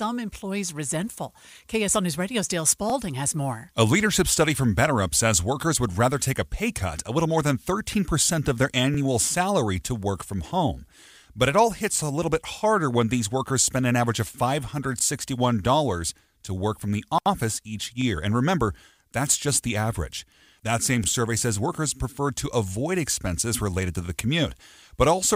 some employees resentful. KSL News Radio's Dale Spalding has more. A leadership study from BetterUp says workers would rather take a pay cut, a little more than 13% of their annual salary, to work from home. But it all hits a little bit harder when these workers spend an average of $561 to work from the office each year. And remember, that's just the average. That same survey says workers prefer to avoid expenses related to the commute, but also